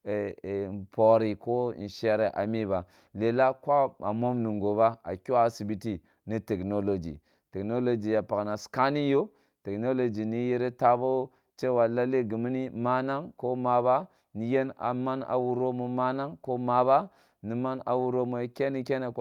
pori ko nʒereh ah miba, lelab ba ah mon nungo ba, ah kyoh ah asibiti ni technology, technology ya pakna sikanin yoh, technology miyi yira taboh cewa lalleh gimni mamang ko maba, ni yen ah man ah wuroh mi manang ko maba, ni man ah wuroh miya kenni kenneh ko